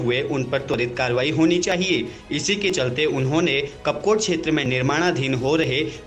हुए उन पर त्वरित कार्रवाई होनी चाहिए इसी के चलते उन्होंने कपकोट क्षेत्र में निर्माणाधीन हो रहे